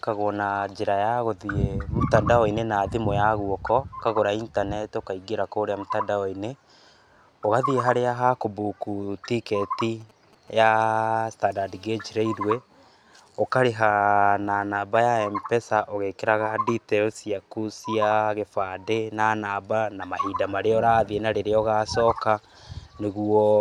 wĩkagwo na njĩra ya gũthiĩ mtandao inĩ na thimũ ya ũkagũta intaneti ũkaingĩra kũrĩa mtandao inĩ, ũgathiĩ harĩa ha kũ book ticket ya standard gauge railway ũkarĩha na namba ya Mpesa ũgĩkĩraga details cia gĩbandĩ na namba na mahinda marĩa ũrathiĩ na rĩrĩa ũgacoka nĩguo